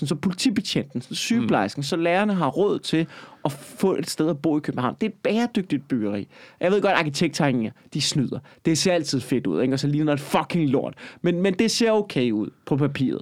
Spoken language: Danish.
Sådan, så politibetjenten, så sygeplejersken, mm. så lærerne har råd til at få et sted at bo i København. Det er et bæredygtigt byggeri. Jeg ved godt, arkitekttegninger, de snyder. Det ser altid fedt ud, ikke? og så ligner det fucking lort. Men, men det ser okay ud på papiret,